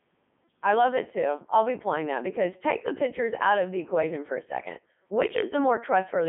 I love it too. I'll be playing that because take the pitchers out of the equation for a second. Which is the more trustworthy